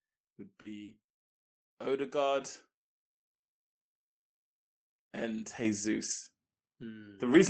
would be Odegaard and Jesus. Mm. The reason